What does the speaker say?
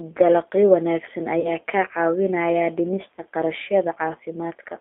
Dalagyo wanaagsan ayaa kaa caawinaya dhimista kharashyada caafimaadka.